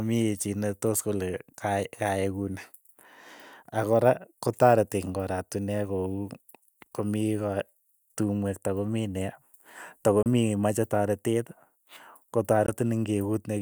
komamii chii netos kole kai kayai kouni, akora kotareti eng' oratinwek ko uu ko mii kora tumwek ta ko mii ne, ta ko mii imache taretet kotaretin ing' uut neke